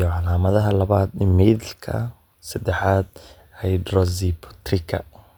calaamadaha labad methylka sedexad hydroxybutyriga